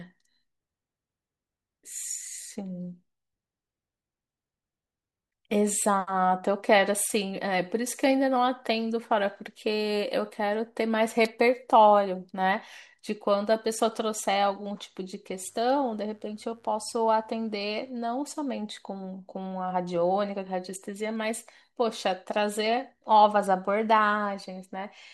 Sim. Exato, eu quero assim, é por isso que eu ainda não atendo fora, porque eu quero ter mais repertório, né? De quando a pessoa trouxer algum tipo de questão, de repente eu posso atender não somente com, com a radiônica, com a radiestesia, mas, poxa, trazer novas abordagens, né?